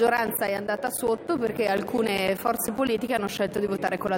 maggioranza è andata sotto perché alcune forze politiche hanno scelto di votare con la